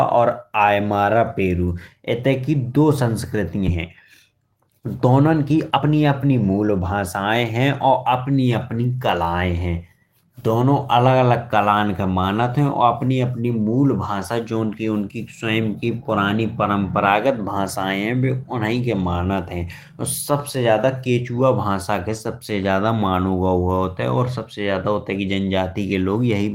और Aymara Peru इत्ते की दो संस्कृतियाँ है। दोनों की अपनी अपनी मूल भाषाएँ हैं और अपनी अपनी कलाएँ हैं। दोनों अलग अलग कलाएँ मानते हैं। और अपनी अपनी मूल भाषा जो उनकी स्वयं की पुरानी परंपरागत भाषाएँ हैं। बे उन्हीं को मानते हैं। सबसे ज्यादा क्वेचुआ भाषा खे मानो गाओ है। और सबसे ज्यादा उत्ते की जनजाति के लोग यही